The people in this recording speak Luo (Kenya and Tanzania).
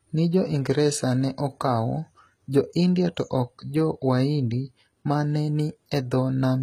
Ni Jo Ingresa ne okawo Jo-India to ok jo Waindi ma ne ni e dho nam